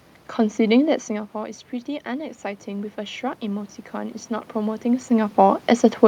conceding that Singapore is pretty unexciting with A shrug emoticon is not promoting Singapore as A